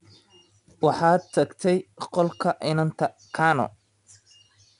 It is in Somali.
Waxaad tagtay qolka inanta Kano.